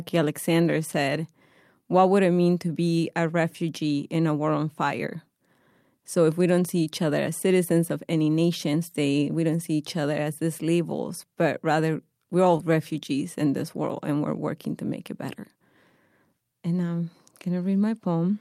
Alexander said, What would it mean to be a refugee in a world on fire? So if we don't see each other as citizens of any nation state, we don't see each other as these labels, but rather we're all refugees in this world and we're working to make it better. And I'm um, going to read my poem